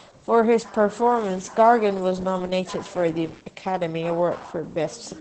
For his performance Gargan was nominated for the Academy Award for Best